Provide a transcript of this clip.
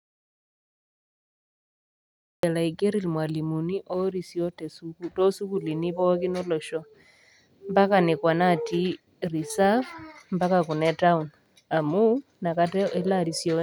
elo aiger irmalimulini orisio tesukul tosukuluni pookin olosho mbaka nekua natii reserve mbaka kuna e town amu inakata elo arisioyu